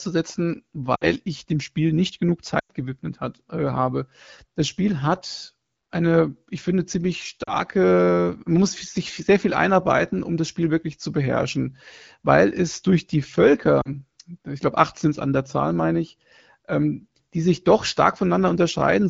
zu setzen, weil ich dem Spiel nicht genug Zeit gewidmet hat, äh, habe. Das Spiel hat eine, ich finde, ziemlich starke, man muss sich sehr viel einarbeiten, um das Spiel wirklich zu beherrschen, weil es durch die Völker, ich glaube 18 ist an der Zahl meine ich, ähm, die sich doch stark voneinander unterscheiden,